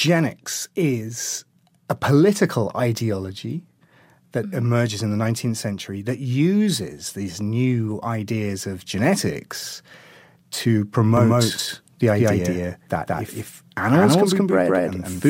Eugenics is a political ideology that emerges in the 19th century that uses these new ideas of genetics to promote the idea that if animals can be bred and foods